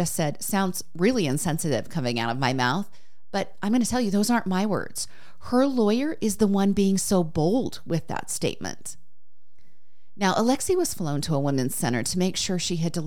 just said sounds really insensitive coming out of my mouth, but I'm going to tell you, those aren't my words. Her lawyer is the one being so bold with that statement. Now, Alexee was flown to a women's center to make sure she had